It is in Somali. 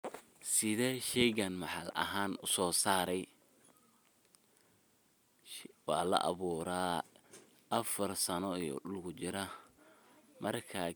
Sidee shaygan maxalli ahaan u soo saaray wala aburaa afaar sano dulka kujura marka